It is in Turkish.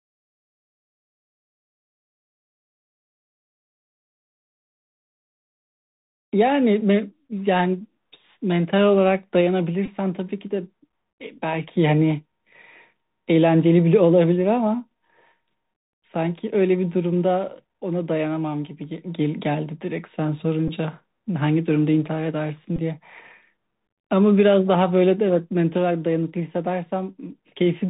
Yani me- yani ps- mental olarak dayanabilirsen tabii ki de e, belki yani eğlenceli bile olabilir ama Sanki öyle bir durumda ona dayanamam gibi ge- gel- geldi direkt sen sorunca. Hangi durumda intihar edersin diye. Ama biraz daha böyle de evet mental olarak dayanıklı hissedersem keyfini